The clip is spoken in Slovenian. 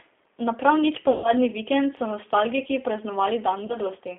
Na prav nič pomladni vikend so nostalgiki praznovali dan mladosti.